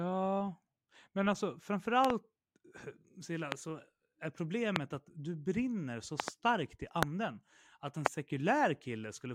Ja, men alltså framförallt Silla, så är problemet att du brinner så starkt i anden att en sekulär kille skulle